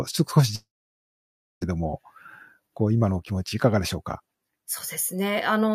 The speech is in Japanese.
う、少しれども、こう、今のお気持ちいかがでしょうかそうですね。あ